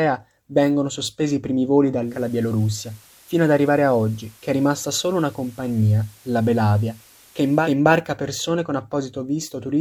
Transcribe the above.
vengono sospesi i primi voli dall'Iraq alla Bielorussia, fino ad arrivare a oggi, che è rimasta solo una compagnia, la Belavia, che imbarca persone con apposito visto